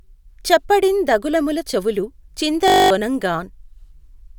చెప్పెడిఁ దగులములు చెవులు చిందఱ గొనఁగాఁ